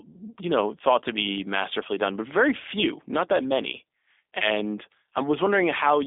you know thought to be masterfully done, but very few, not that many. And I was wondering how